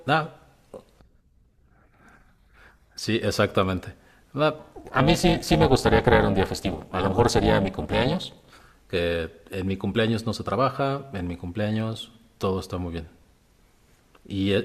nada, Sí, exactamente. Va, A mí sí, sí me gustaría crear un día festivo. A lo mejor sería mi cumpleaños, que en mi cumpleaños no se trabaja, en mi cumpleaños todo está muy bien. Y eh,